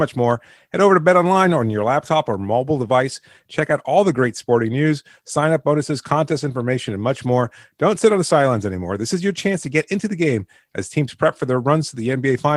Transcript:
much more. Head over to Bet Online on your laptop or mobile device. Check out all the great sporting news, sign up bonuses, contest information, and much more. Don't sit on the sidelines anymore. This is your chance to get into the game as teams prep for their runs to the NBA